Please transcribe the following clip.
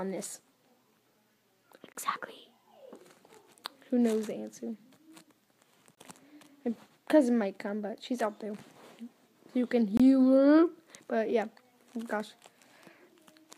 on this? Exactly. Who knows the answer? My cousin might come, um, but she's out there you can hear. But yeah, oh gosh.